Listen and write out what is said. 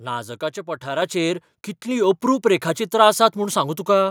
नाजकाच्या पठाराचेर कितलीं अप्रूप रेखाचित्रां आसात म्हूण सांगू तुका!